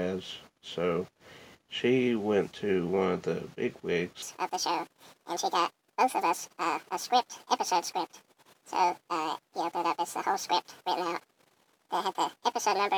So she went to one of the big wigs of the show and she got both of us uh, a script, episode script. So uh, you open it up, it's the whole script written out that had the episode number,